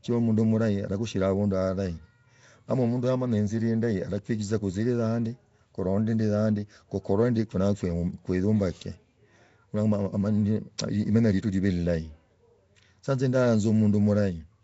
Chio omundu murahi arakushila abundu arahi, kama mundu omanyi injira indahi alakulhiza kuzileyabandi kulonda yaha ndi, kukuli ndi halafu, kuiyumbaka khulwo limenya lietu liba lilahi. Sasa ndayanza mundu murahi